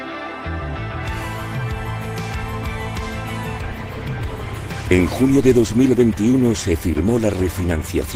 En julio de 2021 se firmó la refinanciación